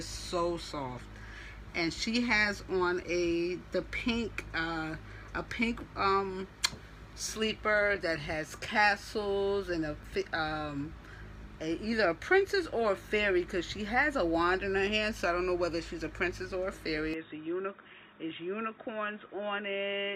is so soft and she has on a the pink uh a pink um sleeper that has castles and a, um, a, either a princess or a fairy because she has a wand in her hand so I don't know whether she's a princess or a fairy it's a uni it's unicorns on it